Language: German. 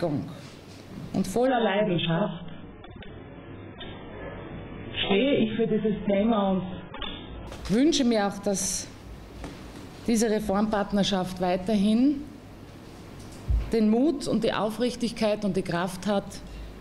und voller Leidenschaft stehe ich für dieses Thema und wünsche mir auch, dass diese Reformpartnerschaft weiterhin den Mut und die Aufrichtigkeit und die Kraft hat,